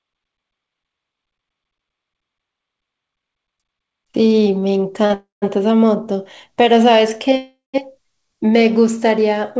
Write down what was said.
Sí, me encanta esa moto. Pero ¿sabes qué? Me gustaría